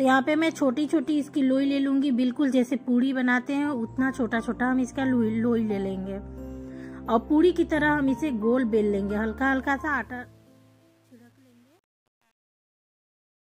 तो यहाँ पे मैं छोटी छोटी इसकी लोई ले लूंगी बिल्कुल जैसे पूड़ी बनाते हैं उतना छोटा छोटा हम इसका लोई ले लेंगे और पूड़ी की तरह हम इसे गोल बेल लेंगे हल्का हल्का सा आटा छिड़क लेंगे सूखा आटा देख